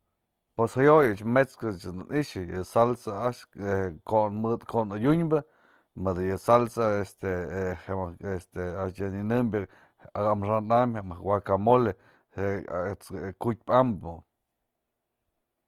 Pues jayo'oyë met's ke dun i'ixa yë salsa a'ax je ko'on mëdë adyunbë mëdë yë salsa este je esta a'ax nyanënbyë amaxa'an am je mëjk huacamole je ku'utpë ambë.